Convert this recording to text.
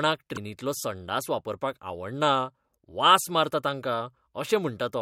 ट्रेनींतलो संडास वापरपाक आवडना, "वास मारता तांकां" अशें म्हणटा तो.